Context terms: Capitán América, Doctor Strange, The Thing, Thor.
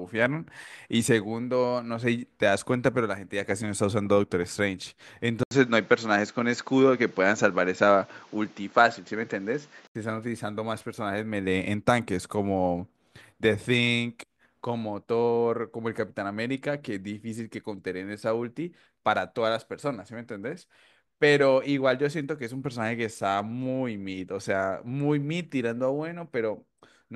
bufearon y segundo, no sé, te das cuenta, pero la gente ya casi no está usando Doctor Strange. Entonces no hay personajes con escudo que puedan salvar esa ulti fácil, ¿sí me entendés? Se están utilizando más personajes melee en tanques como The Thing, como Thor, como el Capitán América, que es difícil que conteren esa ulti para todas las personas, ¿sí me entendés? Pero igual yo siento que es un personaje que está muy mid, o sea, muy mid tirando a bueno, pero